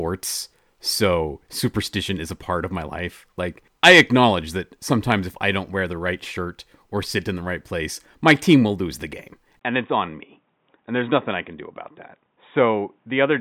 sports. So superstition is a part of my life. Like I acknowledge that sometimes if I don't wear the right shirt or sit in the right place, my team will lose the game and it's on me. And there's nothing I can do about that. So the other